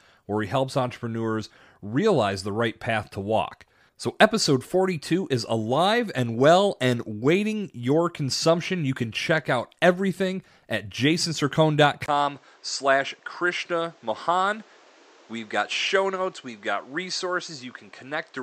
where he helps entrepreneurs realize the right path to walk. So, episode 42 is alive and well and waiting your consumption. You can check out everything at jasonsircone.com slash Krishna Mahan. We've got show notes, we've got resources. You can connect